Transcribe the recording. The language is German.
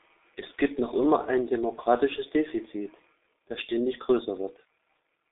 Es gibt noch immer ein demokratisches Defizit, das ständig größer wird.